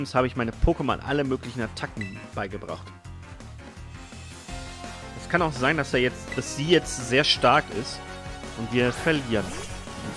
habe ich meine Pokémon alle möglichen Attacken beigebracht. Es kann auch sein, dass er jetzt, dass sie jetzt sehr stark ist und wir verlieren. Ein